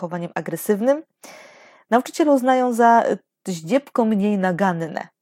zachowaniem agresywnym, nauczyciele uznają za e, zdziepko mniej naganne.